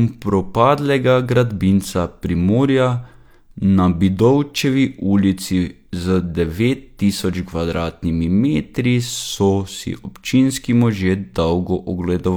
propadlega gradbinca Primorja na Bidovčevi ulici z devet tisoč kvadratnimi metri so si občinski možje dolgo